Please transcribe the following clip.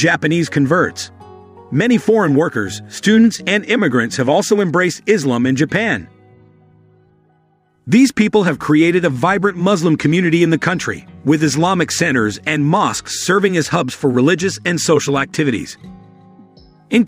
Japanese converts. Many foreign workers, students, and immigrants have also embraced Islam in Japan. These people have created a vibrant Muslim community in the country, with Islamic centers and mosques serving as hubs for religious and social activities. In